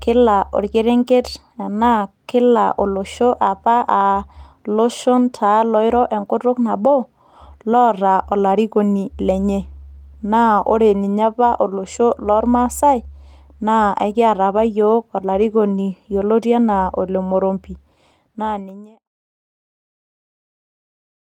kila orkerenket enaa kila olosho apa ah iloshon taa loiro enkutuk nabo, loota olarikoni lenye. Na ore ninye apa olosho lormasai, naa ekiata apa yiok olarikoni yioloti enaa Ole Murumbi. Naa ninye apa olarikoni lang'.